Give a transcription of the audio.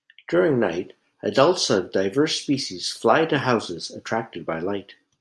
During night, adults of diverse species fly to houses attracted by light.